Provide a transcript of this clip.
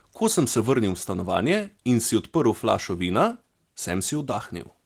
Ko sem se vrnil v stanovanje in si odprl flašo vina, sem si oddahnil.